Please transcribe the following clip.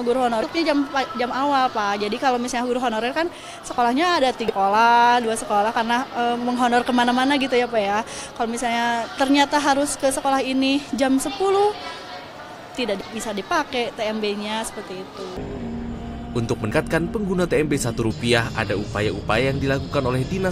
guru honorer masuknya jam jam awal, Pak. Jadi kalau misalnya guru honorer kan sekolahnya ada tiga sekolah, dua sekolah karena uh, menghonor kemana-mana gitu ya, Pak ya. Kalau misalnya ternyata harus ke sekolah ini jam 10, tidak bisa dipakai TMB-nya seperti itu. Untuk meningkatkan pengguna TMB Rp1, ada upaya-upaya yang dilakukan oleh Dinas